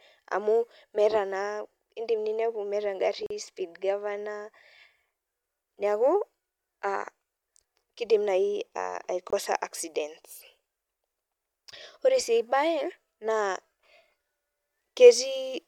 amu indim ninepu meeta engari speed governor niidim ai causer accident ore si aibae na